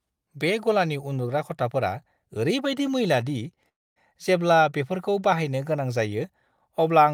बे गलानि उन्दुग्रा खथाफोरा ओरैबायदि मैला दि जेब्ला बेफोरखौ बाहायनो गोनां जायो, अब्ला